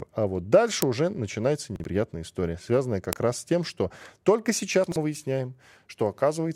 А вот дальше уже начинается неприятная история, связанная как раз с тем, что только сейчас мы выясняем, что, оказывается,